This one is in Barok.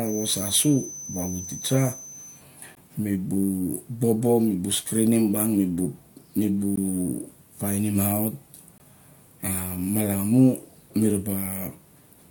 a vos asu, abu titsa, mibu bobo, mi bu skrinim bang, mi bu painim aut ma malama mi ra ba